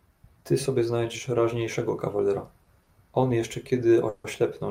"Ty sobie znajdziesz raźniejszego kawalera... On jeszcze kiedy oślepnąć